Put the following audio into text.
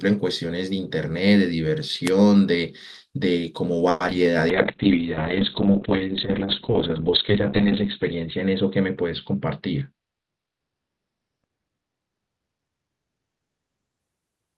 en cuestiones de internet, de diversión, de, de como variedad de actividades, cómo pueden ser las cosas. Vos que ya tenés experiencia en eso, ¿qué me puedes compartir?